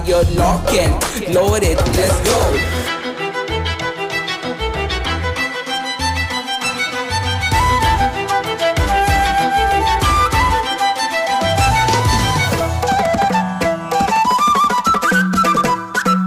knocking. Load it, let's go.